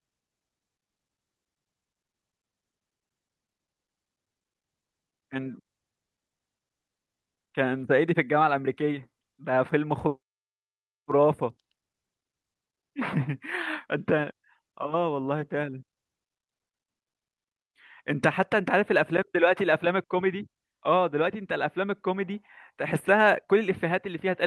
كان كان صعيدي في الجامعه الامريكيه ده فيلم خرافه انت اه والله فعلا انت حتى انت عارف الافلام دلوقتي الافلام الكوميدي اه دلوقتي انت الافلام الكوميدي تحسها كل الافيهات اللي فيها اتقالت